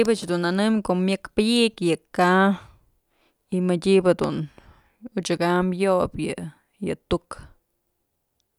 dun nënëm ko'o myëk pyëkyë yë ka'a y mëdyëbë dun odyëkam yobyë yë tuk.